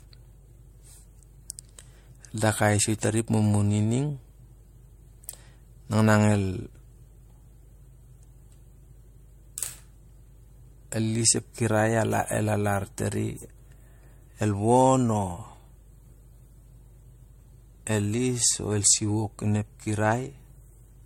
el dakai soi tari ep mamuni ning, nangnang el is ep kirai el alar fari, el won, o el is o el siok ep kirai